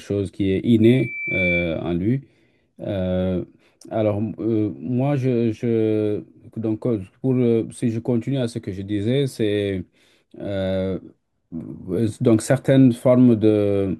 chose qui est inné euh, en lui? Euh, alors, euh, moi, je, je- donc, euh, pour, euh, si je continue à ce que je disais, c'est euh, euh, donc certaines formes de,